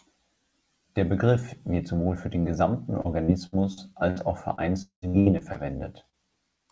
Der Begriff wird sowohl für den gesamten Organismus als auch für einzelne Gene verwendet.